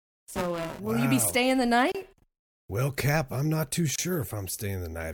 So uh, will wow. you be staying the night? Well, Cap, I'm not too sure if I'm staying the night